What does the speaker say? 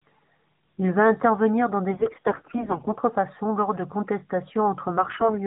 Il va intervenir dans des expertises en contrefaçon lors de contestations entre marchands